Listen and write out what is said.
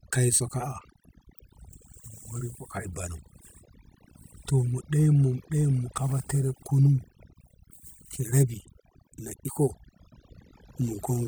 kaiso ka mu wori ko kaibono to mu ɗemu mu ɗemu kaba tere kunu ki rabi mu iko mu kob